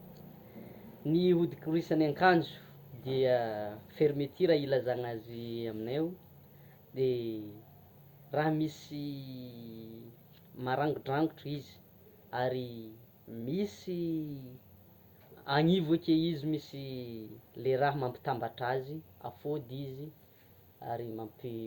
Ny hidikorisan'ny akanjo dia fermeture ilazana azy aminaio de raha misy marangidrangitra izy ary misy anivo ake izy misy le raha mampitambatra azy, afôdy izy ary mampi-